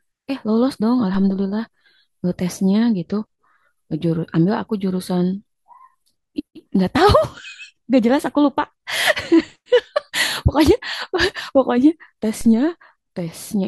eh lolos dong alhamdulillah eh, tesnya gitu juru ambil aku jurusan nggak tahu nggak jelas aku lupa Pokoknya pokoknya tesnya tesnya